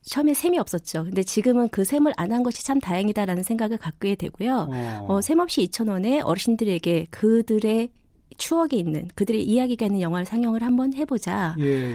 처음에 셈이 없었죠. 근데 지금은 그 셈을 안 한 것이 참 다행이다라는 생각을 갖게 되고요. 어, 셈 어, 없이 2,000원에 어르신들에게 그들의 추억이 있는 그들의 이야기가 있는 영화를 상영을 한번 해보자라는 예,